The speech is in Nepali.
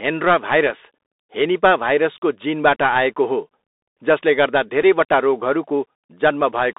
हेन्ड्रा भाइरस हेनिपा भाइरसको जिनबाट आएको हो, जसले गर्दा धेरैवटा रोगहरूको जन्म भएको